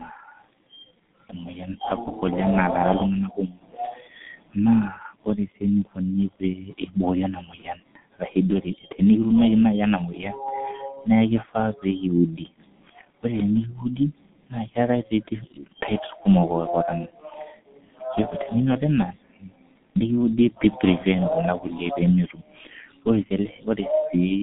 emoyian sapuk nataara iltunganak, kumok. naa ore sii enikoni pee iboori ena moyian. aashu tenikitumieki naaji ena moyian, naa kifaa pee kiudi, ore pee kiudi keetae types kumok. teninoti ena nikiudi pee prevent irkulie peetum. orw sii